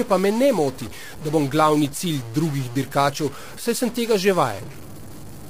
pa me ne moti, da bom glavni cilj drugih dirkačev, saj sem tega že vajen.